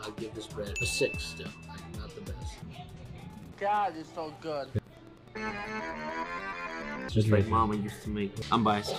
I'd give this bread a six still. Like, not the best. God, it's so good just mhm. like mama used to make. I'm biased.